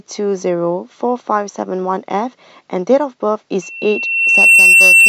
two Zero four five seven one F and Date of birth IS eight September